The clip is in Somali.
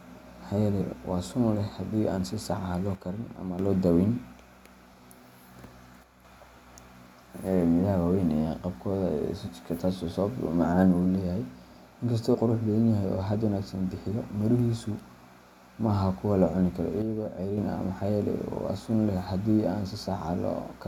maxaa yeelay waa sun leh haddii aan si sax ah loo karin ama loo daweyn.